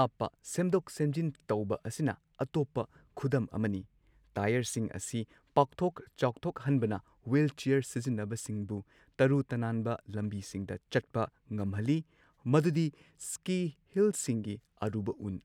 ꯍꯥꯞꯄ ꯁꯦꯝꯗꯣꯛ ꯁꯦꯝꯖꯤꯟ ꯇꯧꯕ ꯑꯁꯤꯅ ꯑꯇꯣꯞꯄ ꯈꯨꯗꯝ ꯑꯃꯅꯤ ꯇꯥꯌꯔꯁꯤꯡ ꯑꯁꯤ ꯄꯥꯛꯊꯣꯛ ꯆꯥꯎꯊꯣꯛꯍꯟꯕꯅ ꯍ꯭ꯋꯨꯜꯆꯤꯌꯔ ꯁꯤꯖꯤꯟꯅꯕꯁꯤꯡꯕꯨ ꯇꯔꯨ ꯇꯅꯥꯟꯕ ꯂꯝꯕꯤꯁꯤꯡꯗ ꯆꯠꯄ ꯉꯝꯍꯜꯂꯤ, ꯃꯗꯨꯗꯤ ꯁ꯭ꯀꯤ ꯍꯤꯜꯁꯤꯡꯒꯤ ꯑꯔꯨꯕ ꯎꯟ,